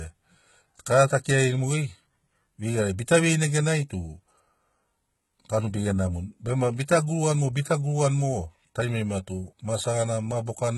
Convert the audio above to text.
kara ta kiragirini mogeri veigari bita veirini neganai tu tanu bege namoni bema bita gurugani bita gurugani mogo tarimarima tu ma segana ma bokana